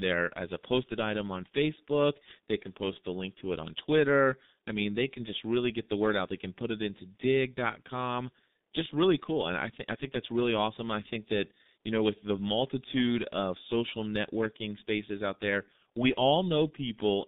there as a posted item on Facebook. They can post a link to it on Twitter. I mean, they can just really get the word out. They can put it into digg.com just really cool. And I think I think that's really awesome. I think that you know with the multitude of social networking spaces out there, we all know people